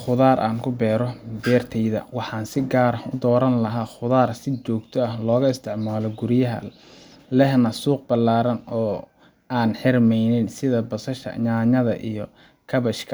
khudaar aan ku beero beertayda, waxaan si gaar ah u dooran lahaa khudaar si joogto ah looga isticmaalo guryaha, lehna suuq ballaaran oo aan xirmaynin, sida basasha, yaanyada, iyo kaabashka.